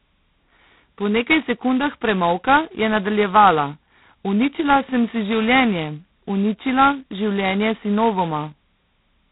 Po nekaj sekundah premolka je nadaljevala: "Uničila sem si življenje, uničila življenje sinovoma.